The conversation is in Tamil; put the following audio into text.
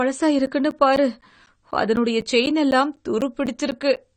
பழசாயிருக்குனு பாரு. அதனுடைய செயின் எல்லாம் துருப்பிடிச்சிருக்கு.